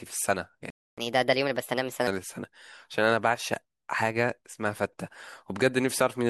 في السنة يعني ده ده اليوم اللي بستناه من سنة للسنة عشان انا بعشق حاجة اسمها فتة وبجد نفسي اعرف مين